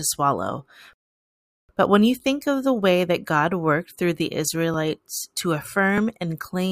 swallow, but when you think of the way that God worked through the Israelites to affirm and claim